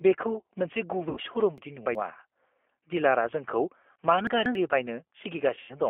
बेखौ मोनसे गुबै श'रुम बायदि नुआ। डिलारआ जोंखौ मानो गारि बायनो सिगिगासिनो दं?